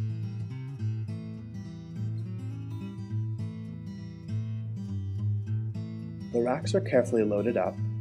The racks are carefully loaded up